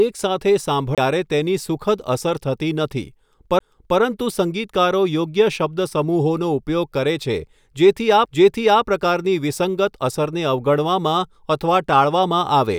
એક સાથે સાંભળવામાં ત્યારે તેની સુખદ અસર થતી નથી, પરંતુ સંગીતકારો યોગ્ય શબ્દસમૂહોનો ઉપયોગ કરે છે જેથી આ પ્રકારની વિસંગત અસરને અવગણવામાં અથવા ટાળવામાં આવે.